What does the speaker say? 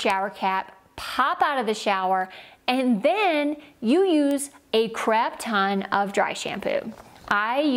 shower cap, pop out of the shower, and then you use a crap ton of dry shampoo. I